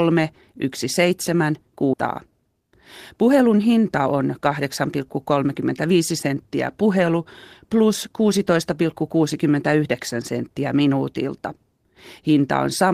17600. Puhelun hinta on 8,35 senttiä puhelu plus 16,69 senttiä minuutilta. Hinta on sama